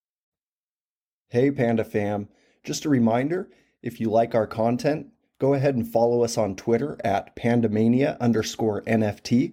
Hey, Panda Fam. Just a reminder if you like our content, go ahead and follow us on Twitter at pandamania underscore NFT,